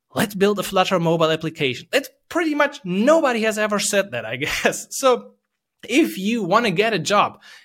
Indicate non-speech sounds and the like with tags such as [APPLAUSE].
Let's build a Flutter mobile application. It's pretty much nobody has ever said that, I [LAUGHS] guess. So if you want to get a job,